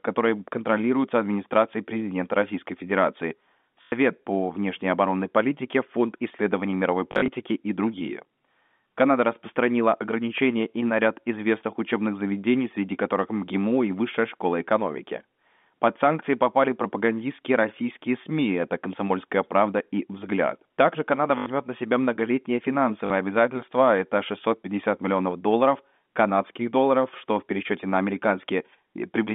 которые контролируются администрацией президента Российской Федерации, Совет по внешней оборонной политике, Фонд исследований мировой политики и другие. Канада распространила ограничения и на ряд известных учебных заведений, среди которых МГИМО и Высшая школа экономики. Под санкции попали пропагандистские российские СМИ, это «Комсомольская правда» и «Взгляд». Также Канада возьмет на себя многолетние финансовые обязательства, это 650 миллионов долларов – канадских долларов, что в пересчете на американские э,